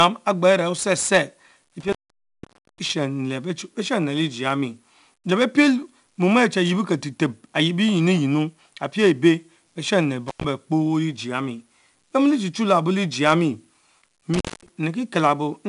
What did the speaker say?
enyam agbe arez otse the ep beh shanule le gie yamie, le ben prel mom are chi anh yep nyinu & regime apre ebe beh shenu le bom евећкра lejre yamie, At ber midie chu Chu le abo le Ejie James nrieki Camabo